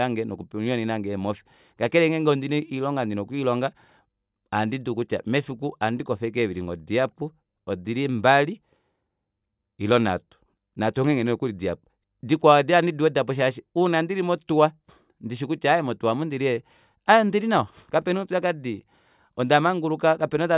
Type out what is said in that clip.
noku nyonenange eemofi kakale ngenge ondina oilonga ndina okwiilonga ohandi dulu okutya mefiku ngenge ohandikofa ashike eevili ngoo odihapu odili mbali ile nhatu, nhatu ongenge nokuli dihapu dikwao edi ohandi diwedapo shaashi ouna ndili motuwa ndishi kutya aaaye moutwa omu ndili ee aaye ondili nawa kapena oupyakadi ondamanguluka kapena ou